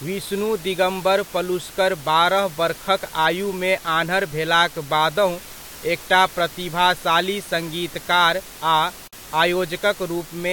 विष्णु दिगम्बर पलुस्कर बारह बरखक आयुमे आन्हर भेलाक बादहुँ एकटा प्रतिभाशाली सङ्गीतकार आ आयोजकक रूपमे